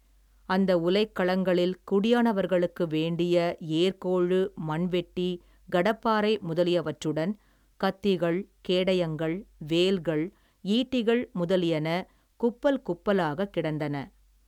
அந்த உலைக்களங்களில் குடியானவர்களுக்கு வேண்டிய ஏர்க்கோழு மண்வெட்டி கடப்பாரை முதலியவற்றுடன் கத்திகள் கேடயங்கள் வேல்கள் ஈட்டிகள் முதலியன குப்பல் குப்பலாகக் கிடந்தன.